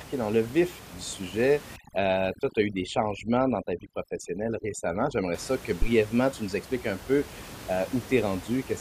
dans le vif du sujet, toi, tu as eu des changements dans ta vie professionnelle récemment. J'aimerais ça que brièvement, tu nous expliques un peu où tu es rendu, qu'est-ce